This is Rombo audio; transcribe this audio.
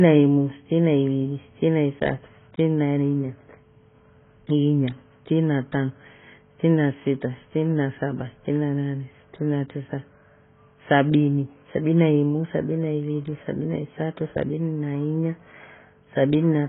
na imu. sitini na ivili. sitini na isatru. sitini naiinya. sitini na tanu. sitini na sita. sitini na saba. sitini na nane. sitini na tisa. sabini. sabini na imu, sabini na ivili. sabini na isatru. sabini na iinya. sabini na